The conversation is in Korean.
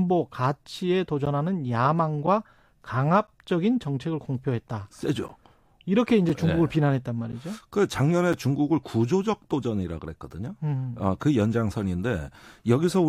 가치에 도전하는 야망과 강압적인 정책을 공표했다. 세죠. 이렇게 이제 중국을 네. 비난했단 말이죠. 그 작년에 중국을 구조적 도전이라 그랬거든요. 음. 아, 그 연장선인데 여기서